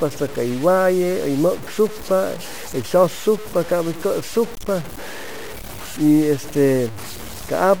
cay waye hʉy mʉcsucpa hʉy shʉsucpa cap hʉy cʉsucpa y este ca